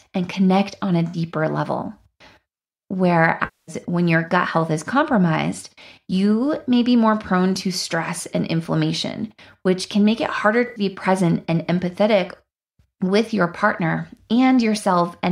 and connect on a deeper level. Whereas when your gut health is compromised, you may be more prone to stress and inflammation, which can make it harder be present and empathetic with your partner and yourself and